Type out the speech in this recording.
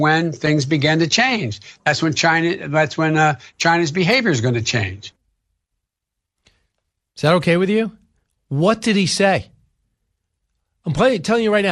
when things began to change. That's when China. That's when uh, China's behavior is going to change. Is that okay with you? What did he say? I'm playing, telling you right now.